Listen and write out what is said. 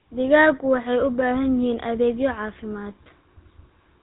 Digaagga waxay u baahan yihiin adeegyo caafimaad.